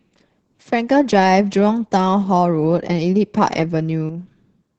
Frankel Drive Jurong Town Hall Road and Elite Park Avenue